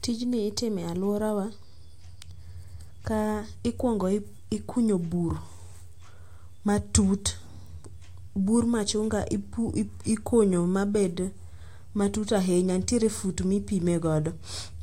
Tijni itime alworawa ka ikwongo ikunyo bur matut. Bur machunga ikunyo mabed matut ahinya ntiere fut mipime godo,